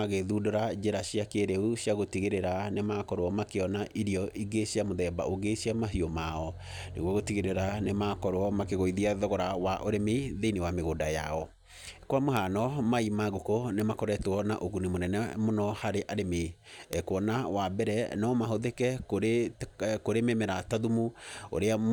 magĩthundũra njĩra cia kĩrĩu cia gũtigĩrĩra nĩ makorwo makĩona irio ingĩ cia mũthemba ũngĩ cia mahiũ mao. Nĩguo gũtigĩrĩra nĩ makorwo makĩgũithia thogora wa ũrĩmi thĩiniĩ wa mĩgũnda yao. Kwa mũhano, mai ma ngũkũ nĩ makoretwo na ũguni mũnene mũno harĩ arĩmi, kuona wa mbere, no mahũthĩke kũrĩ kũrĩ mĩmera ta thumu, ũrĩa